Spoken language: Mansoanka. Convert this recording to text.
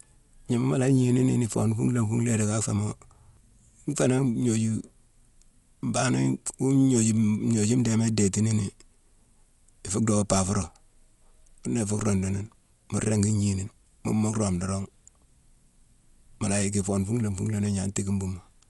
gnamma mu la gni nini, i foone funghlhan funghlhanne idika féémo: nféénangh nuyu bané ouyoum ouyoum ouyoum dété- détéénemé ifu dhoo paavurong. Ghuna ifu rundu nini mu ringi gni nini, mune mu roome dorong mu yick ifoone funghlhan funghlhanne ignan téékine bumo.